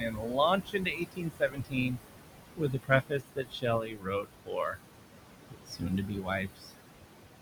and launch into 1817 with the preface that Shelley wrote for his soon to be wife's